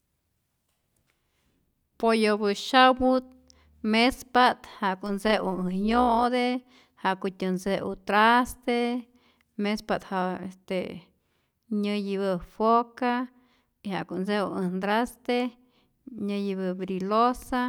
Poyopä syaput mespa't ja'ku ntze'u äj yo'te, ja'kutyä ntze'u traste, mespa't ja este nyäyipä' foca ja'ku't ntze'u äj ntraste, vidri losa